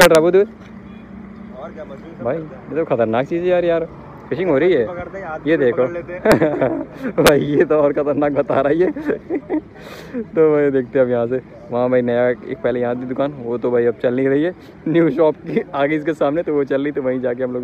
पकड़ रहा वो दूध तो। भाई ये तो खतरनाक चीज़ है यार यार फिशिंग हो रही है ये देखो भाई ये तो और खतरनाक बता रहा है ये तो भाई देखते हैं अब यहाँ से वहाँ भाई नया एक पहले यहाँ थी दुकान वो तो भाई अब चल नहीं रही है न्यू शॉप की आगे इसके सामने तो वो चल रही तो वहीं जाके हम लोग